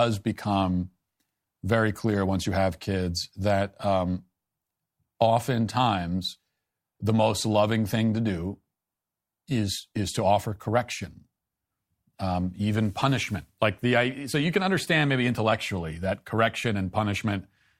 does become very clear once you have kids that um, oftentimes the most loving thing to do is is to offer correction, um, even punishment. Like the so you can understand maybe intellectually that correction and punishment